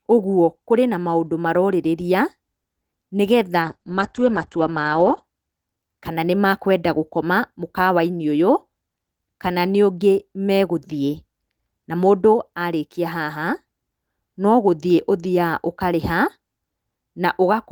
ũguo kũrĩ na maũndũ marorĩrĩria, nĩgetha matue matua mao, kana nĩ makwenda gũkoma mũkawa-inĩ ũyũ, kana nĩ ũngĩ megũthiĩ. Na mũndũ arĩkia haha, no gũthiĩ ũthiaga ũkarĩha, na ũgakorwo